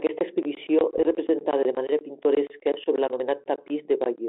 Aquesta expedició és representada de manera pintoresca sobre l'anomenat tapís de Bayeux.